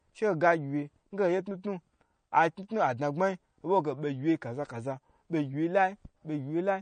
cige hoye gyi we she ho ga gyiwye, atnu tnu a dnagbma yi hoba wo ge be ngyiwye yi layi kaza kaza be gyiwye lai be gyiwye yi lai